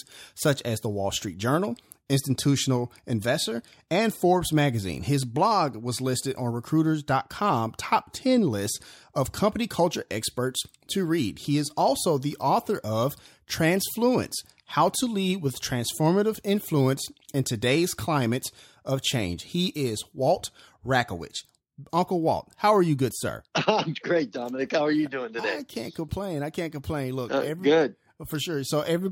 such as the Wall Street Journal, institutional investor, and Forbes magazine. His blog was listed on recruiters.com top 10 list of company culture experts to read. He is also the author of Transfluence, how to Lead with Transformative Influence in Today's Climate of Change. He is Walt Rakowich. Uncle Walt, how are you, good sir? I'm great, Dominic. How are you doing today? I can't complain. I can't complain. Look, uh, every, good for sure. So